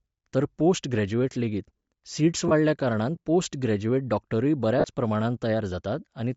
तर post graduate लेगीत, seats वाडयल्या कारणान पोस्ट ग्रॅज्युयेट डॉक्टरूय बऱ्याच प्रमाणांत तयार जातात आनी